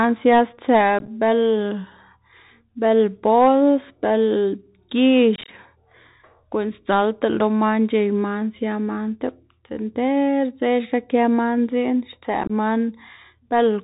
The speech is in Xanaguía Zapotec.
sia stsëꞌ bel bel bols, bel gix guꞌn sdzalda lo man c̲h̲ey man sia man tipta nter dze xka kë man dziꞌn stsëꞌ man